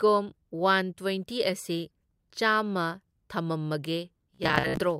One twenty ꯑꯁꯤ ꯆꯥꯝꯃ ꯊꯃꯝꯃꯒꯦ ꯌꯥꯔꯗ꯭ꯔꯣ?